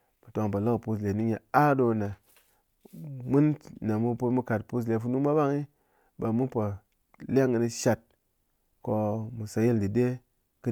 tong po le kɨ pus le kɨ ni nyi ah ɗo ne mun ne mu put mu kat pus le funu mwa ɓang be mun po leng kɨ ni shat, ko mu se yil dɨde